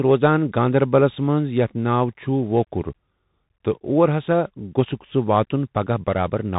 روزان گندربلس منٛز یَتھ ناو چھُ وۄکھُر تہٕ اور ہسا گوٚژکھ ژٕ واتُن پگہہ برابر نو